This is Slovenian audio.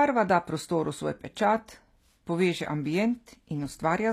Barva da prostoru svoj pečat, poveže ambient in ustvarja